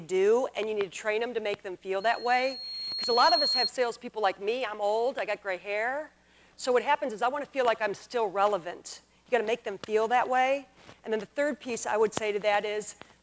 do, and you need to train them to make them feel that way. Because a lot of us have salespeople like me. I'm old, I got gray hair. So what happens is I want to feel like I'm still relevant. You got to make them feel that way. And then the third piece I would say to that is